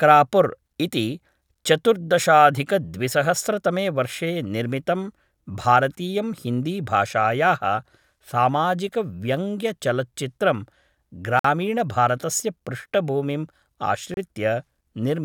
बकरापुर् इति चतुर्दशाधिकद्विसहस्रतमे वर्षे निर्मितं भारतीयं हिन्दीभाषायाः सामाजिकव्यङ्ग्यचलच्चित्रं ग्रामीणभारतस्य पृष्ठभूमिम् आश्रित्य